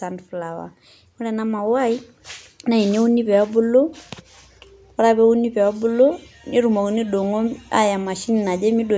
sunflower ore ena mauai naa eneuni pee ebulu ore ake pee euni pee ebulu netumokini aidong'i aaya emashini naje midong'i